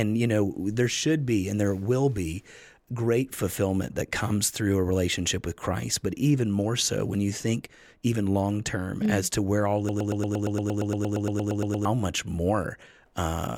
and you know, there should be and there will be great fulfillment that comes through a relationship with Christ, but even more so when you think even long term mm-hmm. as to where all this how much more uh,